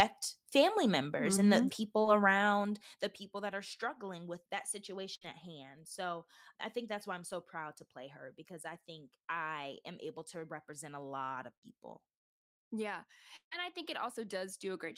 affect family members mm-hmm. and the mm-hmm. people around the people that are struggling with that situation at hand. So I think that's why I'm so proud to play her because I think I am able to represent a lot of people. Yeah. And I think it also does do a great